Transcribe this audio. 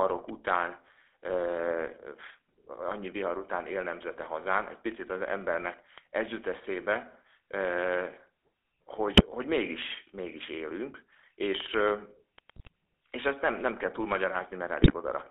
viharok után, annyi vihar után él nemzete hazán, egy picit az embernek ez jut eszébe, hogy, hogy mégis, mégis élünk, és és ezt nem, nem kell túlmagyarázni, mert elég odarakni